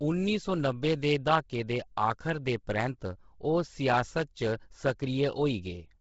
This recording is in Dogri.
उन्नी सौ नब्बै दे द्हाके दे आखर दे परैंत्त, ओह्‌‌ सियासत च सक्रिय होई गे।